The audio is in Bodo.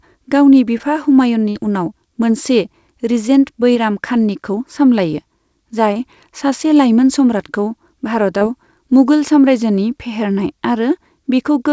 गावनि बिफा हुमायूननि उनाव मोनसे रिजेन्ट बैराम खाननिखौ सामलायो, जाय सासे लाइमोन सम्राटखौ भारतआव मुगल साम्रायजोनि फेहेरनाय आरो बिखौ